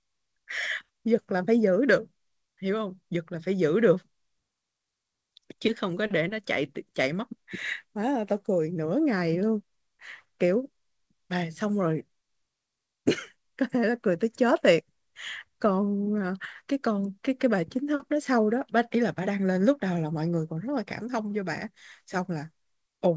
giật là phải giữ được hiểu không giật là phải giữ được chứ không có để nó chạy chạy mất má ơi, tao cười nửa ngày luôn kiểu bà xong rồi có thể là cười tới chết thiệt còn à, cái con cái cái bà chính thức đó sau đó bà ý là bà đăng lên lúc đầu là mọi người còn rất là cảm thông cho bà xong là oh